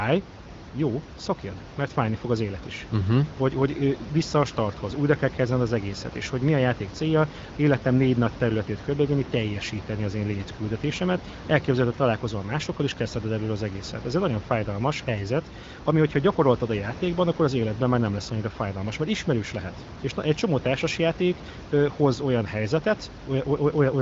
Fáj, jó, szokjad, mert fájni fog az élet is. Uh-huh. Hogy, hogy vissza a starthoz, újra kell kezdened az egészet, és hogy mi a játék célja, életem négy nagy területét körbevinni, teljesíteni az én létküldetésemet, elképzelhető találkozol másokkal, és kezdheted elő az egészet. Ez egy nagyon fájdalmas helyzet, ami, hogyha gyakoroltad a játékban, akkor az életben már nem lesz annyira fájdalmas, mert ismerős lehet. És na, egy csomó játék ö, hoz olyan helyzetet, olyan, olyan, olyan